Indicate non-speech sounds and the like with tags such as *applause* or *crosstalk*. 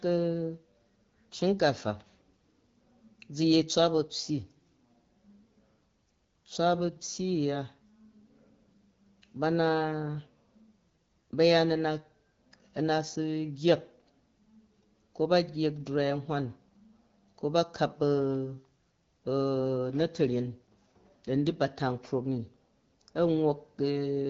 *hesitation* shinkafa, zu yet bwa bapyyi, tswa bapyyi uya bam, bayaan a na a na su ghyek ko ba ghyek durga anhwan ki ba kap *hesitation* wa taryen chani di ta nuzk ni an wwok